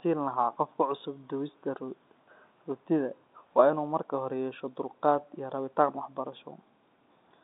siin lahaa qof ku cusub dubista rootida waa inuu marka hore yeesho dulqaad iyo rabitaan waxbarasho.